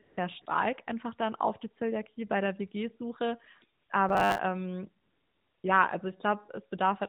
sehr stark einfach dann auf die Zöliakie bei der WG-Suche. Aber ähm, ja, also ich glaube, es bedarf halt